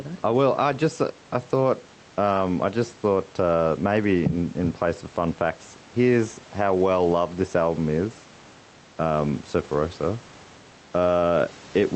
that is. I will. I just uh, I thought um, I just thought uh, maybe in, in place of fun facts, here's how well loved this album is. Um, so Uh, it